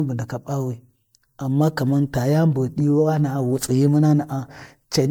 bu ndaka P’awi amma kaman ta yani bu ghi ɗiwana wu tsighi munana'a cani